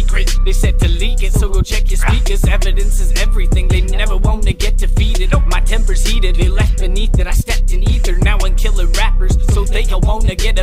secret, they said to leak it, so go check your speakers. Evidence is everything, they never wanna get defeated. Oh, my temper's heated, they left beneath it, I I wanna get a